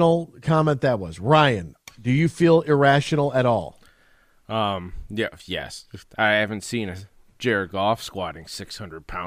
comment that was. Ryan, do you feel irrational at all? Um. Yeah. Yes. I haven't seen a Jared Goff squatting 600